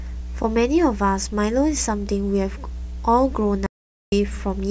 for many of us Milo is something we have all grown with from